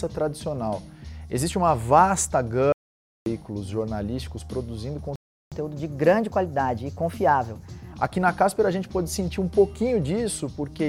tradicional. Existe uma vasta gama veículos jornalísticos produzindo conteúdo de grande qualidade e confiável. Aqui na Casper a gente pode sentir um pouquinho disso, porque